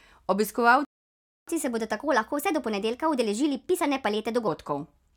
Obiskovalci se bodo tako lahko vse do ponedeljka udeležili pisane palete dogodkov.